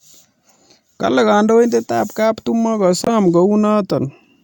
Kale kandoindetab kaptumo kosom kuonotok